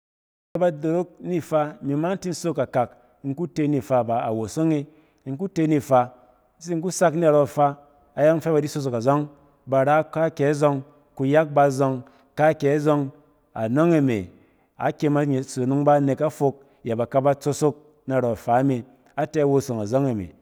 ba dorok ni faa ba, awosong e. In kute ni faa, in tsin ku sak narↄ ifaa ayↄng fɛ ba di sↄsok azↄng. Ba ra kaakyɛ zↄng, kuyak ba zↄng, kaakyɛ zↄng. Anↄng e me, a kyem a sonong ba nek a fok yɛ ba kaba tsosok narↄ ifaa me, a tɛ wosong azↄng e me.